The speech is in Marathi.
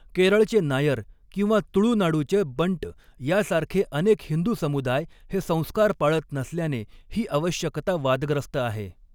केरळचे नायर किंवा तुळुनाडूचे बंट यासारखे अनेक हिंदू समुदाय हे संस्कार पाळत नसल्याने ही आवश्यकता वादग्रस्त आहे.